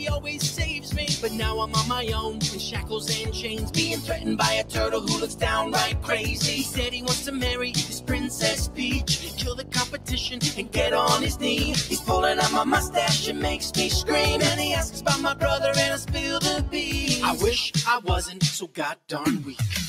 always saves me. But now I'm on my own, in shackles and chains, being threatened by a turtle who looks downright crazy. He said he wants to marry his princess Peach, kill the competition and get on his knee. He's pulling out my mustache and makes me scream. And he asks about my brother, and I spill the beans. I wish I wasn't so goddamn weak